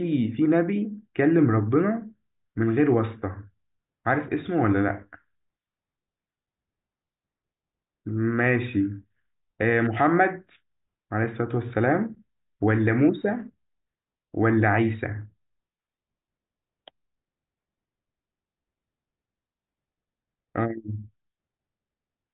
في في نبي كلم ربنا من غير واسطة عارف اسمه ولا لأ ماشي إيه، محمد عليه الصلاة والسلام ولا موسى ولا عيسى آه.